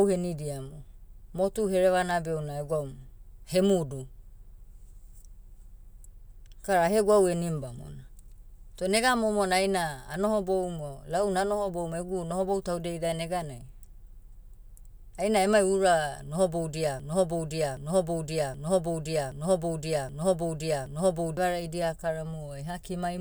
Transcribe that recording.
henidiamu. Motu herevena beh una egwaum, hemudu. Kara ahegwau henim bamona. Toh nega momo na aina, anohoboum o lau nanohoboum egu nohobou taudia ida neganai, aina emai ura nohoboudia sivaraidia akaramu o eha kimamimu